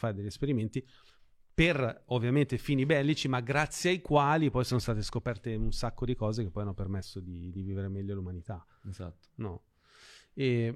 fare degli esperimenti, per ovviamente fini bellici, ma grazie ai quali poi sono state scoperte un sacco di cose che poi hanno permesso di, di vivere meglio l'umanità. Esatto. No. E...